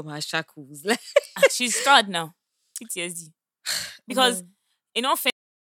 her shackles. Like ah, she's scarred now. PTSD. Because in all fairness,